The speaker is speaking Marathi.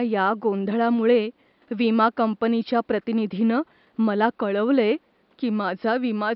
या गोंधळामुळे विमा कंपनीच्या प्रतिनिधीनं मला कळवलंय की माझा विमाच